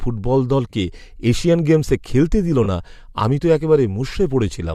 Football দলকে Asian গেমসে খেলতে দিলো না, আমি তো একেবারে মুষড়ে পড়েছিলাম।